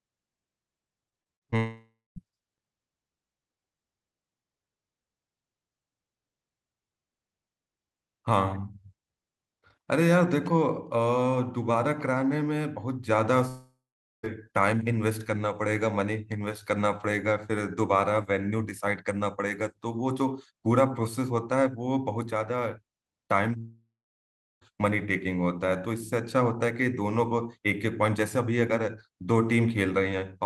हाँ अरे यार देखो अ, दोबारा कराने में बहुत ज्यादा उसको टाइम इन्वेस्ट करना पड़ेगा मनी इन्वेस्ट करना पड़ेगा फिर दोबारा वेन्यू डिसाइड करना पड़ेगा तो वो जो पूरा प्रोसेस होता है वो बहुत ज्यादा टाइम मनी टेकिंग होता है तो इससे अच्छा होता है कि दोनों को एक एक पॉइंट जैसे अभी अगर दो टीम खेल रही हैं